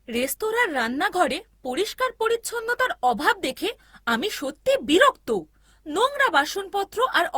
রেস্তোরাঁর রান্নাঘরে পরিষ্কার পরিচ্ছন্নতার অভাব দেখে আমি সত্যিই বিরক্ত। নোংরা বাসনপত্র আর